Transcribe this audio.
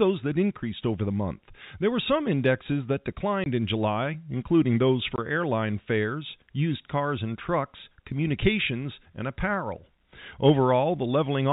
those that increased over the month. There were some indexes that declined in July, including those for airline fares, used cars and trucks, communications, and apparel. Overall, the leveling